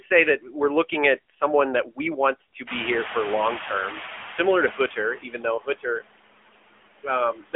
say that we're looking at someone that we want to be here for long term, similar to Hutter, even though Hutter. Um, there